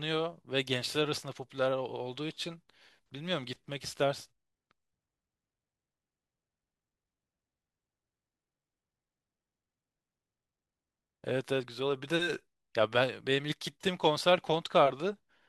tanınıyor ve gençler arasında popüler olduğu için bilmiyorum gitmek istersin. Evet evet güzel oldu. Bir de ya ben benim ilk gittiğim konser Kontkar'dı